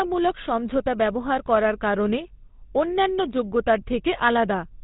গণনামূলক সমঝোতা ব্যবহার করার কারণে অন্যান্য যোগ্যতার থেকে আলাদা।